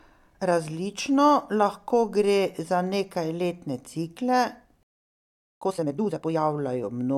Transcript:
Različno, lahko gre za nekajletne cikle, ko se meduze pojavljajo